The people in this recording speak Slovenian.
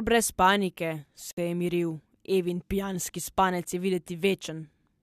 brez panike, se je miril, Evin pijanski spanec je videti večen.